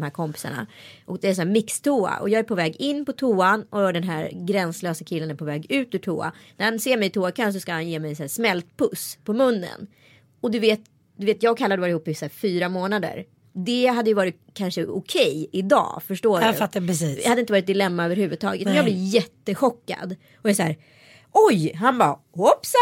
här kompisarna. Och det är en mixtoa och jag är på väg in på toan och den här gränslösa killen är på väg ut ur toa. När han ser mig i toakan så ska han ge mig en smält puss på munnen. Och du vet, du vet jag och Kalle hade varit ihop i så fyra månader. Det hade ju varit kanske okej idag, förstår jag du? Jag fattar precis. Det hade inte varit ett dilemma överhuvudtaget. Nej. Jag blir jättechockad. Och jag är så här, oj, han bara hoppsan,